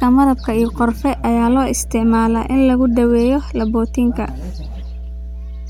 malab iyo qorfe ayaa loo isticmaalaa in lagu daweeyo laabotooyinka.